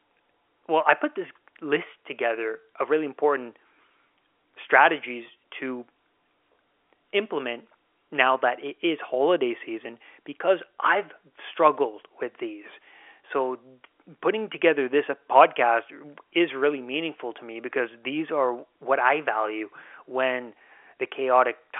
well, I put this list together of really important strategies to implement now that it is holiday season because I've struggled with these. So putting together this podcast is really meaningful to me because these are what I value when the chaotic